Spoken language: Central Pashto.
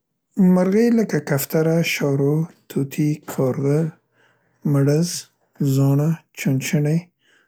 مرغۍ لکه کوتره، شارو، طوطي، کارغه، مړز، زاڼه، چنچڼې،